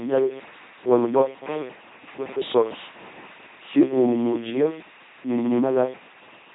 dal walba uu xuso si uu u muujiyo midnimada,